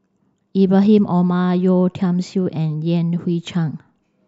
Ibrahim Omar Yeo Tiam Siew and Yan Hui Chang